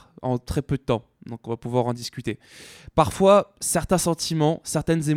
en très peu de temps. Donc on va pouvoir en discuter. Parfois, certains sentiments, certaines